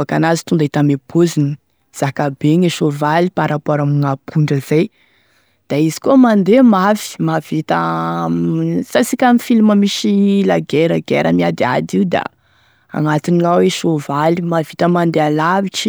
an'azy tonda hita ame poziny, zakabe gne soavaly par rapport amign'ampondra zay, da izy koa mandeha mafy mahavita, hitasika amin'ny film misy la guerre-guerre miadiady io da agnatiny gnao e sovaly, mahavita mandeha alavitry,